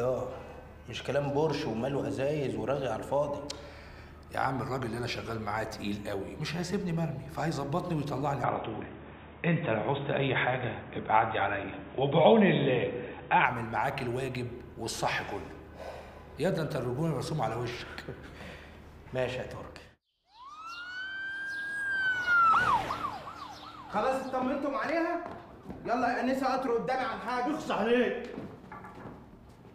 اه مش كلام بورش وماله ازايز ورغي على الفاضي يا عم الراجل اللي انا شغال معاه تقيل قوي مش هيسيبني مرمي فهيظبطني ويطلعني على طول انت لو عوزت اي حاجه ابقى عدي عليا وبعون الله اعمل معاك الواجب والصح كله يا ده انت الرجوله مرسوم على وشك ماشي يا تركي خلاص اطمنتم عليها يلا يا انسه قطر قدامي عن حاجه يخص عليك